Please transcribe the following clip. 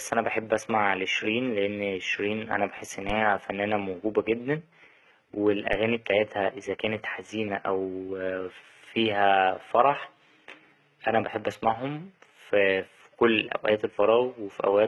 بس أنا بحب أسمع لشيرين لأن شيرين أنا بحس إن هي فنانة موهوبة جدا والأغاني بتاعتها إذا كانت حزينة أو فيها فرح أنا بحب أسمعهم فاـ في كل أوقات الفراغ وأوقات